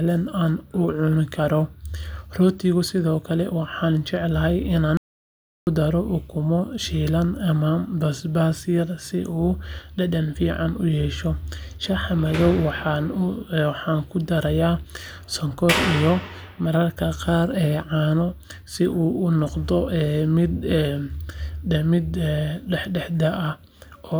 ah loo cuni karo rootiga sidoo kale waxaan jecelahay inaan daro ukumo shiilan ama basbaas yar si uu dhadhan fiican u yeesho shaaha madowna waxaan ku darayaa sonkor iyo mararka qaar caano si uu u noqdo mid dhexdhexaad ah oo